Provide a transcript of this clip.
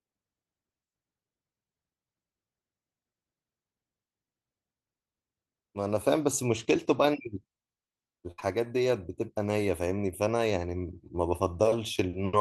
ما انا فاهم بس مشكلته بقى ان الحاجات ديت بتبقى نية فاهمني فانا يعني ما بفضلش النوع